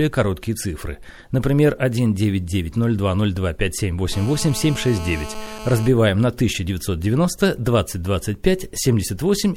короткие цифры. Например, 199020257887769. Разбиваем на 1990 2025 78